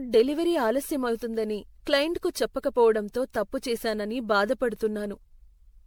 Delivery ఆలస్యమవుతుందని క్లయింట్కు చెప్పకపోవటంతో తప్పు చేసానని బాధపడుతున్నాను.